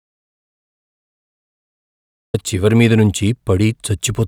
కొండచివరి మీద నుంచి పడి